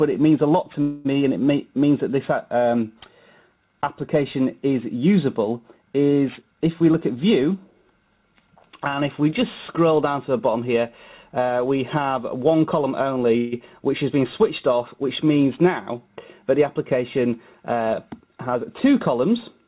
it means a lot to me, and it may, means that this uh, um, application is usable. Is if we look at View, and if we just scroll down to the bottom here, uh, we have one column only, which has been switched off, which means now that the application uh, has two columns